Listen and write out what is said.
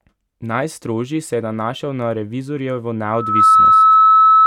Najstrožji se je nanašal na revizorjevo neodvisnost.